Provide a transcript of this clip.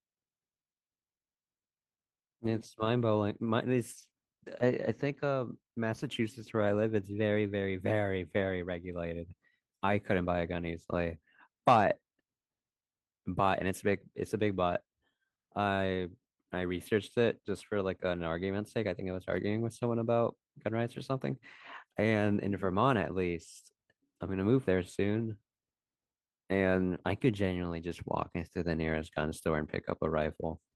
It's mind-blowing. My, this, I, I think uh, Massachusetts, where I live, it's very, very, very, very regulated. I couldn't buy a gun easily, but but, and it's a big, it's a big but. I I researched it just for like an argument's sake. I think I was arguing with someone about gun rights or something. And in Vermont, at least, I'm gonna move there soon, and I could genuinely just walk into the nearest gun store and pick up a rifle.